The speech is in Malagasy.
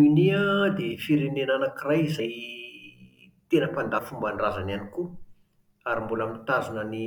an dia firenena anankiray izay tena mpandala ny fombandrazany ihany koa, ary mbola mitazona ny